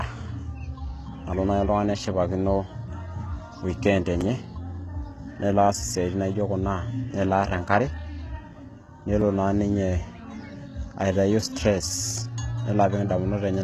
nalo naaji oltung'ani neshipakino weekend enye nelo aas isiaitin naijo kuna nelo aar enkare nelo naa ninye aitayu stress nelo apik indamunot enyenak